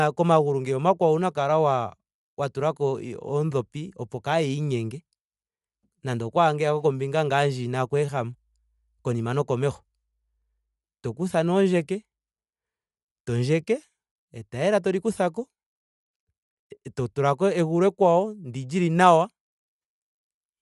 komagulu ngeya omakwawo owuna oku kala wa- wa tulako o- oondhopi opo kayiinyenge. nande okwaangeya ngaa gokombinga ndji inaaku ehama. konima nokomeho. To kutha nee ondjeke. to ndjeke. etayela toli kuthako. eto tulako egulu ekwawo ndili lili nawa.